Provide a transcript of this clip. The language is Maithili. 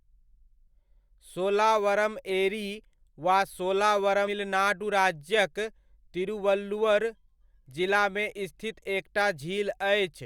शोलावरम एरी वा शोलावरम तमिलनाडु राज्यक तिरुवल्लुर जिलामे स्थित एक टा झील अछि।